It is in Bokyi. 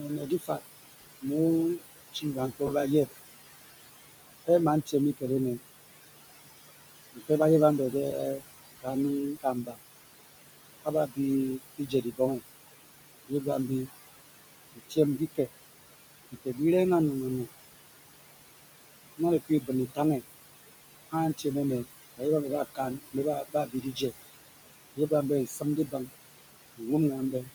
onet kyifat mu mchi bamkponge bayep A be-tyem kyikit, wofe n-fe bayep ke kaaning kambam a ba-byi dyise dyibonge n-yep kambyi n-tyem kyi-ree kanong kanong kyi-man ebin ebin etenge a n-tyem ene, bayep ambe mbe baa-byi dyise, n-sim m dyibing n-yip kambe n-wum